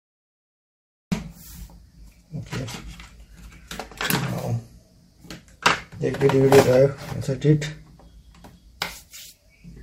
Okay. Now, take the DVD drive, insert it